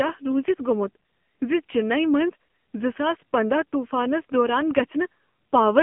شہہ روزِتھ گوٚمت ز چننے منٛز زٕساس پنٛداہ طوٗفانس دوران گژھٕ نہٕ پاور